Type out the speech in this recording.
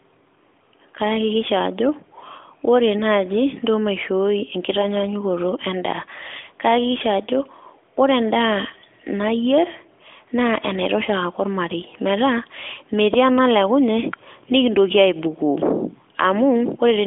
Kayakikisha ajo ore naaji ntoo maishoi enkitaanyanyukoto e nd`aa. Kayakikisha ajo ore endaa nayier naa enaitosha ake olmarei, metaa metiii enalekunye nikintoki aibukoo. Amu ore